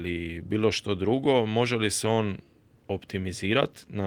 ili bilo što drugo, može li se on optimizirati na